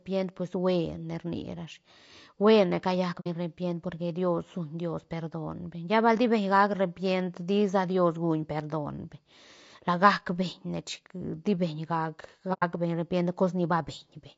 repiend pues buen rni rashi buene callac beñ repiend porque dios suuñ dios perdon lla baldi beñ gac repient disa dios guuñ perdon beñ la gaac beñ ne chic di beñ gaac- gaac beñ repiend cos ni ba beñ-beñ.